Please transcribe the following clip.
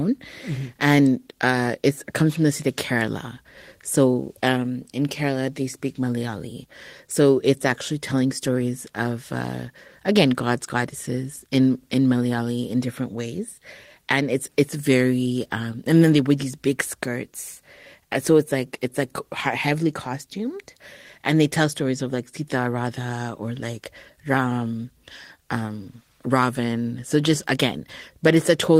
mm-hmm. and uh, it comes from the city of Kerala. So um, in Kerala, they speak Malayali. So it's actually telling stories of uh, again gods, goddesses in in Malayali in different ways, and it's it's very um, and then they wear these big skirts. Uh, so it's like it's like heavily costumed, and they tell stories of like Sita, Radha, or like Ram, um, Ravan. So just again, but it's a totally